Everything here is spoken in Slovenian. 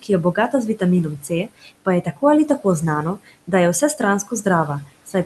ki je bogata z vitaminom C, pa je tako ali tako znano, da je vsestransko zdrava, saj